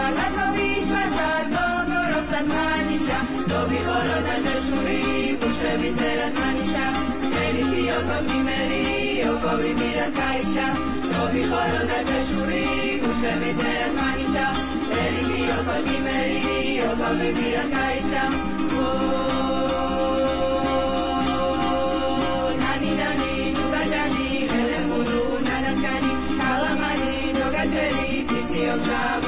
აზალათო ვიშვაშა დოგოროფლან მანიშა მოვიხოროდა ქეშური გუშები კაიშა რობი ხორო და ჯეშური გუშები ზერად მანიშა ელიმი ოკო დიმერი ოკო მიმირად კაიშა ნანი ნანი ნუგაჯანი ხელე ხულუ ნანასკანი ალამანი დოგაჩერი ციცი ოჩა